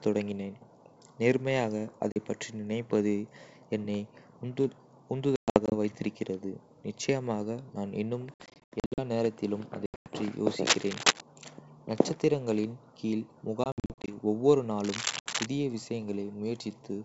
தொடங்கினேன். நேர்மையாக, அதைப் பற்றி நினைப்பது என்னை உந்துதலாக வைத்திருக்கிறது. நிச்சயமாக! நான் இன்னும் எல்லா நேரத்திலும் அதைப் பற்றி யோசிக்கிறேன். நட்சத்திரங்களின் கீழ் முகாமிட்டு, ஒவ்வொரு நாளும் புதிய விஷயங்களை முயற்சித்து,